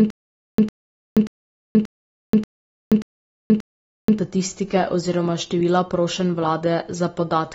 statistike oziroma števila prošenj vlade za podatke.